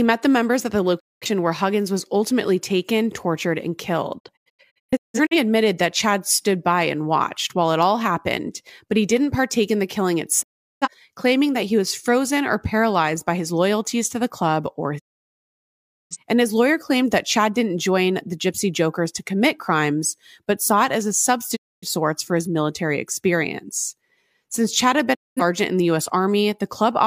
met the members at the location where Huggins was ultimately taken, tortured, and killed. His attorney admitted that Chad stood by and watched while it all happened, but he didn't partake in the killing itself, claiming that he was frozen or paralyzed by his loyalties to the club or his and his lawyer claimed that Chad didn't join the Gypsy Jokers to commit crimes, but saw it as a substitute sorts for his military experience. Since Chad had been sergeant in the U.S. Army, the club